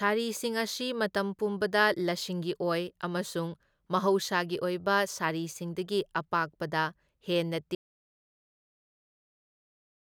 ꯁꯥꯔꯤꯁꯤꯡ ꯑꯁꯤ ꯃꯇꯝ ꯄꯨꯝꯕꯗ ꯂꯁꯤꯡꯒꯤ ꯑꯣꯏ ꯑꯃꯁꯨꯡ ꯃꯍꯧꯁꯥꯒꯤ ꯑꯣꯏꯕ ꯁꯥꯔꯤꯁꯤꯡꯗꯒꯤ ꯑꯄꯥꯛꯄꯗ ꯍꯦꯟꯅ